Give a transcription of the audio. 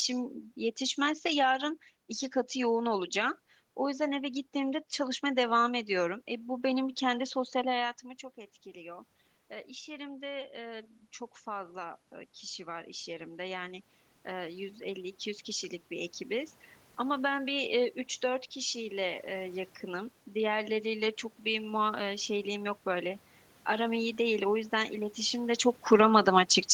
işim yetişmezse yarın iki katı yoğun olacağım. O yüzden eve gittiğimde çalışmaya devam ediyorum. E, bu benim kendi sosyal hayatımı çok etkiliyor. E, iş yerimde e, çok fazla e, kişi var iş yerimde. Yani e, 150-200 kişilik bir ekibiz. Ama ben bir e, 3-4 kişiyle e, yakınım. Diğerleriyle çok bir mua- e, şeyliğim yok böyle. Aram iyi değil. O yüzden iletişim de çok kuramadım açıkçası